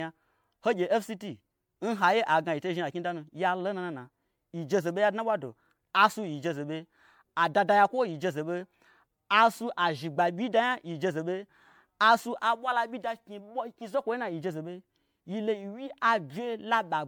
nya hogye fct nhaiye agna yitei zhni aknyi danu yalo nnanana yijezeɓe yadna ɓwado asu yi jezeɓe adada yakwo yijezeɓe asu azhigba ɓyida nya yijezeɓe asu aɓwalaɓyi da knyi bwa knyi zokwoyi nua yi jezebe yilo yiwyi aɓye laɓa